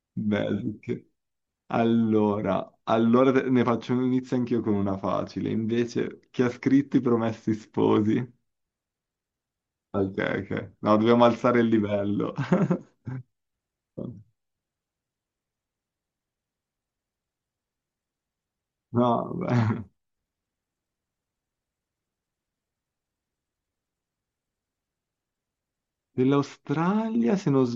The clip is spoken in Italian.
Basic. Allora, allora te- ne faccio un inizio anch'io con una facile. Invece, chi ha scritto I Promessi Sposi? Ok, ok. No, dobbiamo alzare il livello. No, vabbè. Dell'Australia, se non